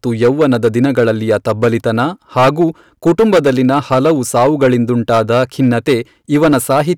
ಯೌವನದ ದಿನಗಳಲ್ಲಿಯ ತಬ್ಬಲಿತನ ಹಾಗೂ ಕುಟುಂಬದಲ್ಲಿನ ಹಲವು ಸಾವುಗಳಿಂದುಂಟಾದ ಖಿನ್ನತೆ ಇವನ